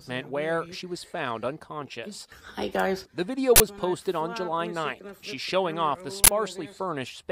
where she was found unconscious. Hi, guys. The video was posted on July 9th. She's showing off the sparsely furnished